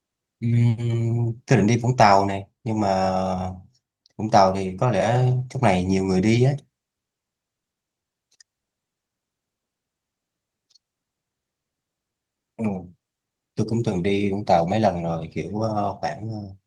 Ừm, tôi định đi Vũng Tàu này nhưng mà Vũng Tàu thì có lẽ lúc này nhiều người đi á ừ. tôi cũng từng đi Vũng Tàu mấy lần rồi kiểu ờ, khoảng ờ,